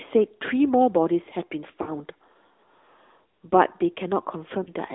said three more bodies have been found but they cannot confirm their